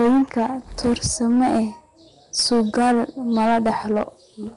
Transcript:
Mosaika trisomy sagal ma la dhaxlo?